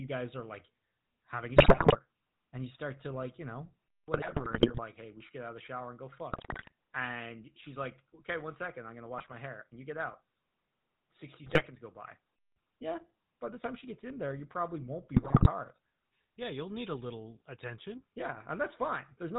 guys are like, having a shower and you start to like you know do whatever and you're like hey we should get out of the shower and go fuck and she's like okay one second i'm gonna wash my hair and you get out 60 seconds go by yeah by the time she gets in there you probably won't be rock hard yeah you'll need a little attention yeah and that's fine there's